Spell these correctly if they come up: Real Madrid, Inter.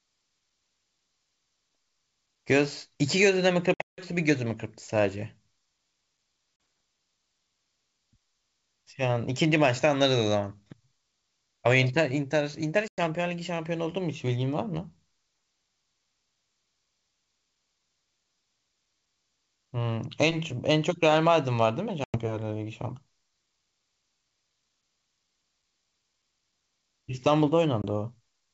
Göz iki gözü de mi kırptı yoksa bir gözü mü kırptı sadece? Şu an ikinci maçta anlarız o zaman. Ama Inter, Inter, Inter Şampiyonlar Ligi şampiyonu oldu mu hiç bilgin var mı? Hmm. En, ç- en çok Real Madrid'in var değil mi Şampiyonlar Ligi şampiyonu? İstanbul'da oynandı o.